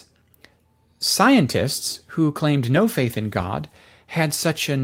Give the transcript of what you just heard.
scientists who claimed no faith in God had such an